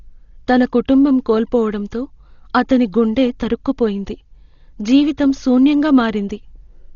తన కుటుంబం కోల్పోవడంతో, అతని గుండె తరుక్కుపోయింది, జీవితం శూన్యంగా మారింది.